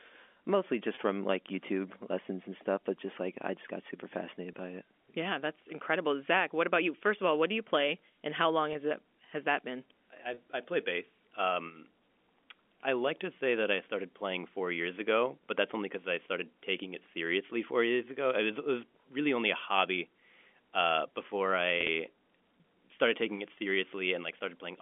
mostly just from like YouTube lessons and stuff, but just like I just got super fascinated by it. Yeah, that's incredible, Zach. What about you? First of all, what do you play, and how long has that has that been? I, I play bass. Um, I like to say that I started playing four years ago, but that's only because I started taking it seriously four years ago. It was, it was really only a hobby uh, before I started taking it seriously and like started playing